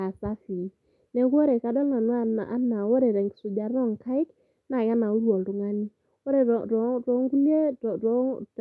aasafii. Niaku ore kadolta nanu ajo ore tenkisujata oonkaik naa kenauru oltungani . Ore toonkulie ,